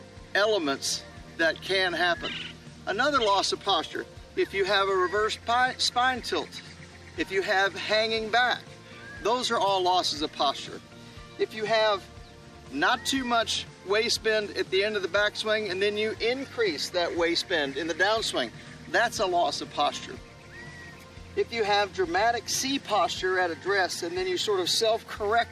elements that can happen. Another loss of posture, if you have a reverse spine tilt, if you have hanging back, those are all losses of posture. If you have not too much waist bend at the end of the backswing and then you increase that waist bend in the downswing. That's a loss of posture. If you have dramatic C posture at address, and then you sort of self-correct